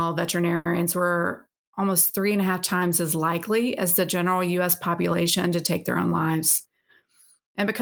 veterinarians were almost three and a half times as likely as the general US population to take their own lives. And because